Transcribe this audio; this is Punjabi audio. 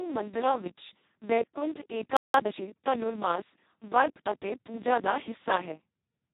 ਮੰਦਰਾਂ ਵਿੱਚ, ਵੈਕੁੰਠ ਏਕਾਦਸ਼ੀ ਧਨੁਰਮਾਸ ਵਰਤ ਅਤੇ ਪੂਜਾ ਦਾ ਹਿੱਸਾ ਹੈ।